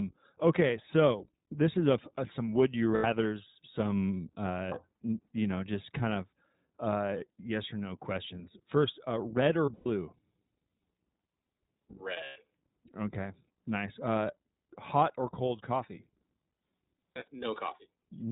Okay, so this is a, a some would you rather's, some uh, you know, just kind of uh, yes or no questions. First, uh, red or blue? Red. Okay, nice. Uh, hot or cold coffee? Uh, no coffee. None